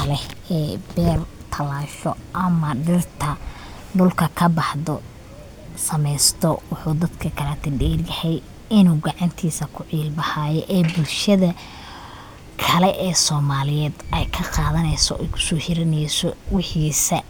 leh ee beer talasho ama dhirta dhulka kabaxdo sameeysto wuxuu dadka kaleto dheeryahay inu gacantiisa kucil baxaayo ee bulshada kale ee soomaaliyed ay kaqadaneyso ee kuso hiraneyso wixiisa